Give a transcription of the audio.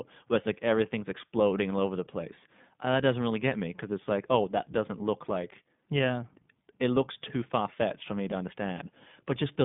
where it's like everything's exploding all over the place. Uh, that doesn't really get me because it's like, oh, that doesn't look like. Yeah. It looks too far fetched for me to understand. But just the